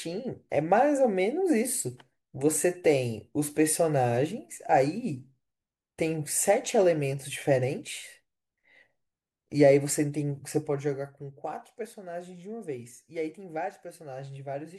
Genshin é mais ou menos isso. Você tem os personagens, aí tem sete elementos diferentes, E aí você tem, você pode jogar com quatro personagens de uma vez. E aí tem vários personagens de vários